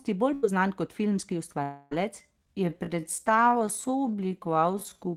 bolj poznan kot filmski ustvarjalec, je predstavo sooblikoval